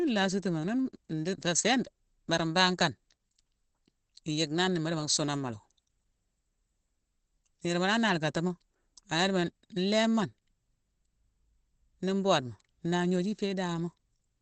nlhasiytima, nune-di-nfé- sééne dé bari mbangh kane; i yick nani mu dimo suunoma lawo. Niirma laa nalkatitimo, ala dimo nléémo ni nu mboodemo nao gnoju nfé dahamo.